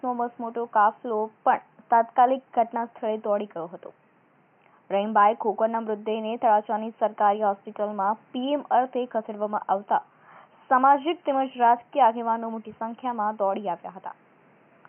મસમોટો કાફલો પણ તાત્કાલિક ઘટના સ્થળે દોડી ગયો હતો રહીમભાઈ ખોકરના મૃતદેહને તળાજાની સરકારી હોસ્પિટલમાં પીએમ અર્થે ખસેડવામાં આવતા સામાજિક તેમજ રાજકીય આગેવાનો મોટી સંખ્યામાં દોડી આવ્યા હતા